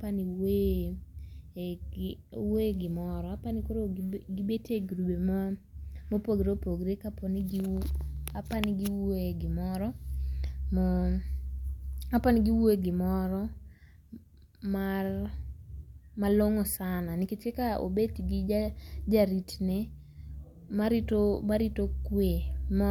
apani wuoyo wuoyee gimoro apani koro gibet e grube ma mopogore opogore kaponi apani giwuoye gimoro ma, apani giwuoye gimoro malong'o sana nikech kaka obet gi jarit ne marito kwe